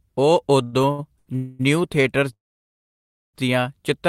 ਉਹ ਓਦੋਂ New Theatres ਦੀਆਂ